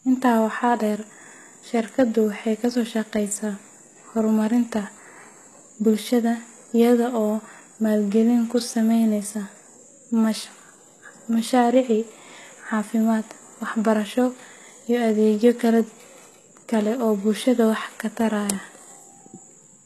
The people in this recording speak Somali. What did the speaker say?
Intaa waxaa dheer, shirkaddu waxay ka shaqeysaa horumarinta bulshada iyada oo maalgelin ku sameysa mashaariic caafimaad, waxbarasho, iyo adeegyo kale oo bulshada wax taraya.